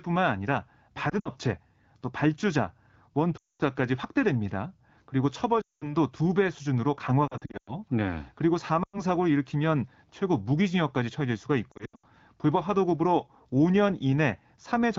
아니라 받은 업체, 또 발주자, 원 도급사까지 확대됩니다. 그리고 처벌 수준도 두 배 수준으로 강화가 돼요. 네. 그리고 사망 사고를 일으키면 최고 무기징역까지 처해질 수가 있고요. 불법 하도급으로 5년 이내 3회